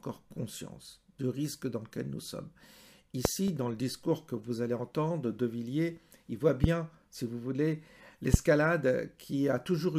encore conscience du risque dans lequel nous sommes. Ici, dans le discours que vous allez entendre de Villiers, il voit bien, si vous voulez, l'escalade qui a toujours